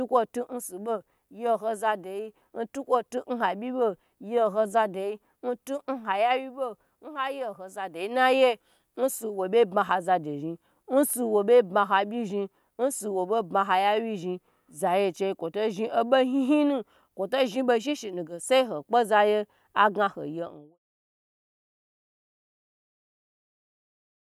ntukwo tu nsabo ya nho zado yi ntukwo tu nhabi bo ye nho za do yi ntukwo tu nhaya we bo nhoye nha zadoyi nnayi nsa wobo bma ha zado zhi nsa wo bo bma ha bi zhi nsu wo ba ha yawi zhi, za yi che kwo to zhi bo hyi hyi nu kwoto zhi bo shi shi nu ga sai ho kpe ze haya ha ye nwo zaye che kwo zhi bomanayi nu nmaba chenu